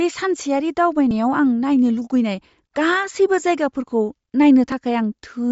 बे सानसेयारि दावबायनायाव आं नायनो लुगैनाय गासैबो जायगाफोरखौ नायनो थाखाय आं